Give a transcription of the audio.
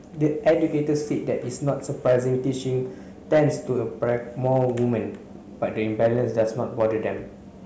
the educators said that is not surprising teaching tends to more women but the imbalance does not bother them